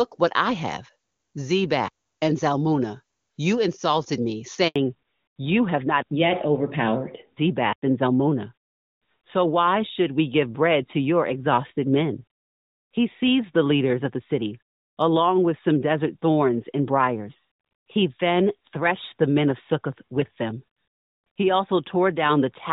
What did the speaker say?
Look what I have Zebah and Zalmunna. You insulted me, saying, You have not yet overpowered Zebah and Zalmunna so why should we give bread to your exhausted men? He seized the leaders of the city, along with some desert thorns and briers. He then threshed the men of Succoth with them. He also tore down the